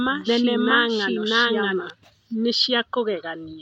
Thenema cina ng'ano cia ma nĩ cia kũgegania.